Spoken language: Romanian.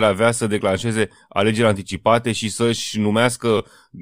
avea să declanșeze alegeri anticipate și să-și numească